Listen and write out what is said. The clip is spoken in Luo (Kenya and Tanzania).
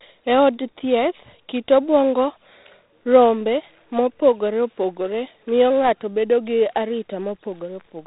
E od thieth, kit abwog rombe mopogore opogore miyo ng’ato bedo gi arita mopogore opogore.